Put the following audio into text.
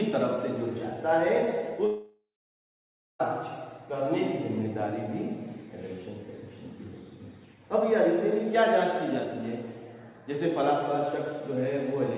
तरफ से जो जाता है जांच करने की जिम्मेदारी भी इलेक्शन कमीशन की अब ये अरीजे में क्या जांच की जाती है जैसे फला फला शख्स जो है वो